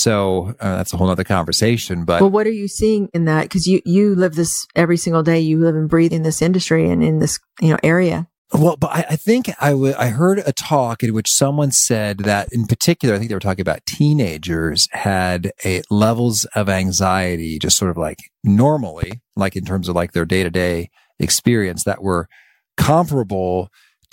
so uh, that's a whole other conversation. But well, what are you seeing in that? Because you you live this every single day. You live and breathe in this industry and in this you know area. Well, but I, I think I, w- I heard a talk in which someone said that in particular, I think they were talking about teenagers had a levels of anxiety, just sort of like normally, like in terms of like their day to day experience that were comparable